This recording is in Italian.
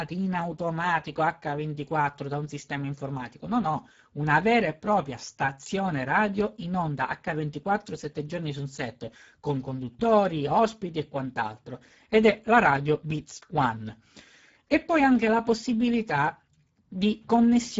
in automatico H24 da un sistema informatico, no no, una vera e propria stazione radio in onda H24 7 giorni su 7, con conduttori, ospiti e quant'altro, ed è la radio Beats One. E poi anche la possibilità di connessione